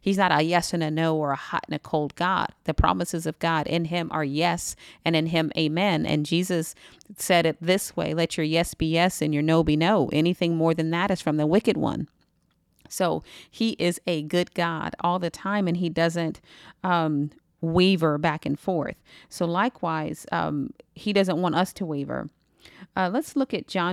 He's not a yes and a no or a hot and a cold God. The promises of God in Him are yes, and in Him Amen. And Jesus said it this way: Let your yes be yes, and your no be no. Anything more than that is from the wicked one. So he is a good God all the time, and he doesn't um, waver back and forth. So likewise, um, he doesn't want us to waver. Uh, let's look at John